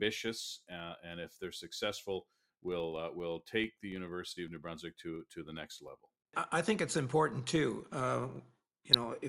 ambitious. Uh, and if they're successful, will uh, will take the University of New Brunswick to, to the next level. I think it's important too. Uh, you know, if